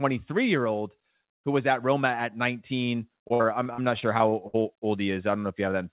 23-year-old who was at Roma at 19 or I'm I'm not sure how old he is. I don't know if you have that in